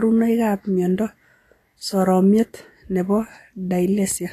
kabarunoik ap miondoo soromiet nepo dilesia?